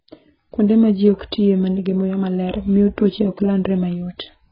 Kuonde ma ji ok tiye ma nigi muya maler miyo tuoche ok landre mayot.